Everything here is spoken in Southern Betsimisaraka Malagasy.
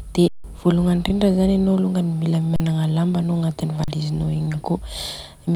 de voaloany indrindra anô alôngany mila managna lamba anô agnatiny valizinô igny akô,